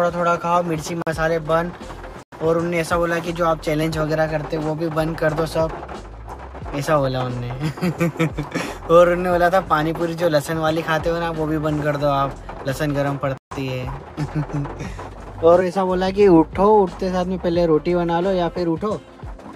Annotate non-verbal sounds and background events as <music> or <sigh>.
थोड़ा खाओ मिर्ची मसाले बंद और उनने ऐसा बोला कि जो आप चैलेंज वगैरह करते वो भी बंद कर दो सब ऐसा बोला उनने <laughs> और उनने बोला था पानी पूरी जो लहसन वाली खाते हो ना वो भी बंद कर दो आप लहसन गर्म पड़ती है <laughs> और ऐसा बोला कि उठो उठते साथ में पहले रोटी बना लो या फिर उठो